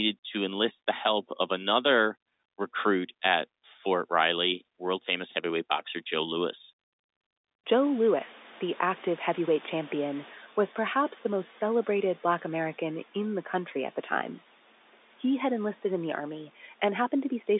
needed to enlist the help of another recruit at Fort Riley, world famous heavyweight boxer Joe Louis. Joe Louis, the active heavyweight champion, was perhaps the most celebrated Black American in the country at the time. He had enlisted in the Army and happened to be stationed